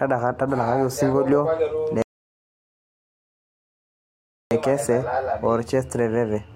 tadalakaki osingolio le kesse e orchestre veve